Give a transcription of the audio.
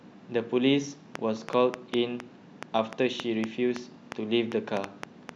the police was called in after she refused to leave the car